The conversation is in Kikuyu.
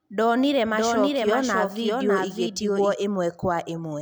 "Ndonire macokio na vindioigĩtigwo ĩmwe kwa imwe.